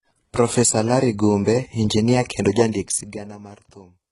Profesa Larry Gumbe, injinia kendo jandik sigana mar thum